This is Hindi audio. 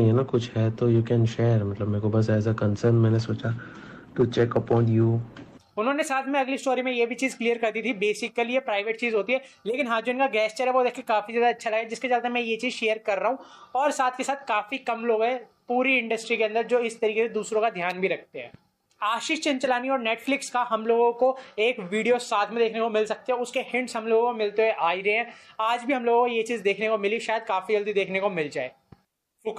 है ना कुछ है तो यू कैन शेयर मतलब मेरे को बस एज अ कंसर्न मैंने सोचा टू चेक अपॉन यू उन्होंने साथ में अगली स्टोरी में ये भी चीज़ क्लियर कर दी थी बेसिकली ये प्राइवेट चीज़ होती है लेकिन हाँ जो इनका गेस्टर है वो देख के काफ़ी ज़्यादा अच्छा लगा जिसके चलते मैं ये चीज़ शेयर कर रहा हूँ और साथ के साथ काफ़ी कम लोग हैं पूरी इंडस्ट्री के अंदर जो इस तरीके से दूसरों का ध्यान भी रखते हैं आशीष चंचलानी और नेटफ्लिक्स का हम लोगों को एक वीडियो साथ में देखने को मिल सकते हैं उसके हिंट्स हम लोगों को मिलते हुए आ ही रहे हैं आज भी हम लोगों को ये चीज़ देखने को मिली शायद काफ़ी जल्दी देखने को मिल जाए फुकरा